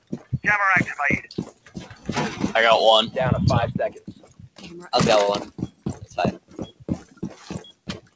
activated. I got one. Down to five seconds. I've got one. That's fine.